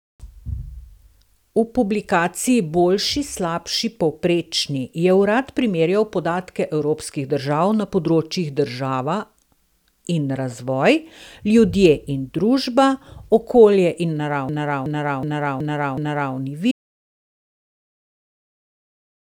V publikaciji Boljši, slabši, povprečni je urad primerjal podatke evropskih držav na področjih država in razvoj, ljudje in družba, okolje in naravni